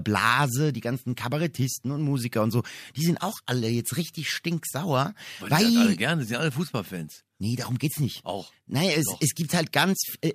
äh, die ganzen Kabarettisten und Musiker und so, die sind auch alle jetzt richtig stinksauer. Weil, weil die sind alle gerne, die sind alle Fußballfans. Nee, darum geht's nicht. Auch. Naja, es, es gibt halt ganz, äh,